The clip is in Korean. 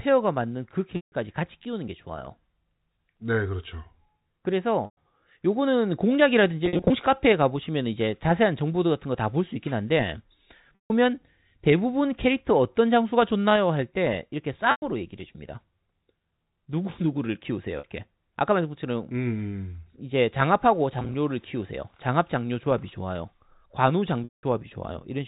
페어가 맞는 그 캐릭터까지 같이 키우는게 좋아요. 네, 그렇죠. 그래서, 요거는 공략이라든지 공식 카페에 가보시면 이제 자세한 정보도 같은 거 다 볼 수 있긴 한데, 보면 대부분 캐릭터 어떤 장수가 좋나요? 할 때 이렇게 쌍으로 얘기를 해줍니다. 누구 누구를 키우세요 이렇게. 아까 말씀처럼 드 음, 음. 이제 장압하고 장료를 키우세요. 장압 장료 조합이 좋아요. 관우 장비 조합이 좋아요. 이런